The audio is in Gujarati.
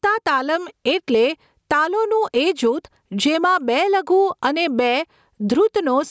અતા તાલમ એટલે તાલોનું એ જૂથ જેમાં બે લઘુ અને બે ધૃતનો